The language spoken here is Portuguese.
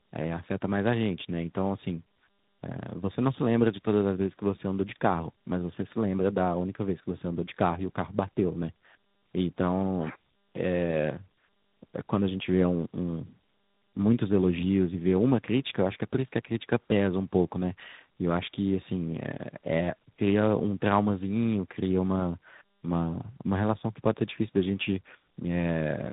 é, afeta mais a gente, né? Então, assim, é, você não se lembra de todas as vezes que você andou de carro, mas você se lembra da única vez que você andou de carro e o carro bateu, né? Então, é, é, quando a gente vê um, um, muitos elogios e vê uma crítica, eu acho que é por isso que a crítica pesa um pouco, né? E eu acho que, assim, é, é cria um traumazinho, cria uma, uma, uma relação que pode ser difícil da gente é,